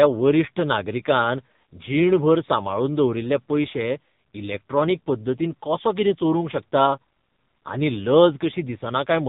वरिश्ठ नागरिकान जीणभर सांबाळून दवरिल्ले पयशे इलॅक्ट्रॉनिक पद्दतीन कसो कितें चोरूंक शकता. आनी लज कशी दिसना काय